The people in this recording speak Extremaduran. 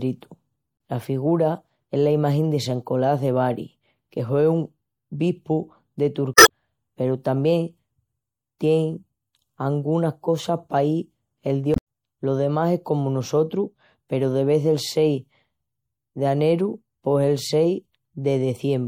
Pedritos. La figura es la imagi de San Colás de Bari, que hue un bispu de Turquía peru tamién tien angunas cosas que pahi el dios Lo demás es comu nusotrus peru de vés del seis d'aneru pos el seis de deziembri.